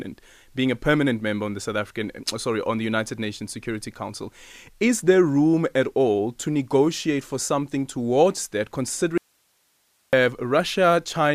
being a permanent member on the South African, uh, sorry, on the United Nations Security Council. Is there room at all to negotiate for something towards that, considering have Russia, China,